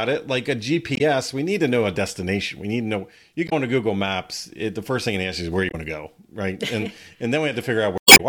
it, like a GPS, we need to know a destination. We need to know. You go into Google Maps, it, the first thing it asks is where you want to go, right? And and then we have to figure out you